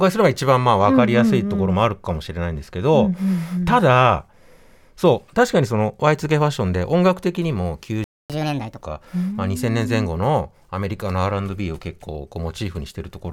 介すれば一番まあ分かりやすいところもあるかもしれないんですけど、ただそう確かにその Y2K ファッションで音楽的にも90年代とか、うん、まあ、2000年前後のアメリカの R&B を結構こうモチーフにしてるとこ